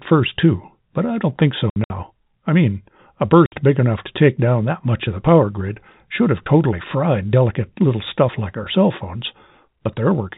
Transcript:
first, too, but I don't think so now. I mean, a burst big enough to take down that much of the power grid should have totally fried delicate little stuff like our cell phones, but they're working